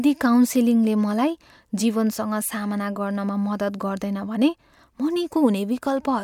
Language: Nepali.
यदि काउन्सिलिङले मलाई जीवनसँग सामना गर्नमा मद्दत गर्दैन भने म निको हुने विकल्पहरूका